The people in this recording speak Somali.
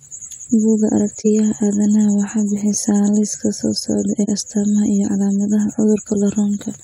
Bugga Aaragtiyaha Aadanaha waxay bixisaa liiska soo socda ee astamaha iyo calaamadaha cudurka Laronka.